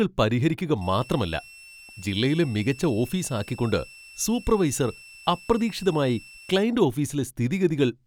പരിഹരിക്കുക മാത്രമല്ല, ജില്ലയിലെ മികച്ച ഓഫീസ് ആക്കിക്കൊണ്ട് സൂപ്പർവൈസർ അപ്രതീക്ഷിതമായി ക്ലയന്റ് ഓഫീസിലെ സ്ഥിതിഗതികൾ